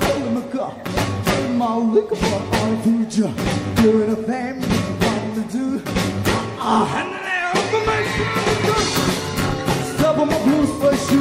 in my car, in my liquor for all food, doing a thing, what to do. Ah, uh,